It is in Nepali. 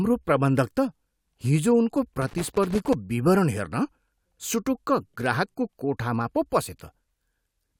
हाम्रो प्रबन्धक त हिजो उनको प्रतिस्पर्धीको विवरण हेर्न सुटुक्क ग्राहकको कोठामा पो पसे त।